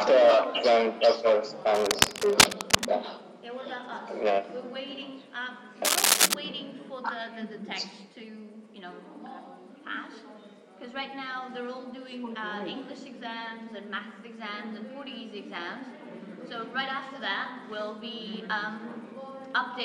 After our exams, after finals. Yeah. Yeah. We're waiting. Um, we're also waiting for the, the, the text to, you know, pass. Because right now they're all doing uh, English exams and maths exams and Portuguese exams. So right after that, we'll be um, updating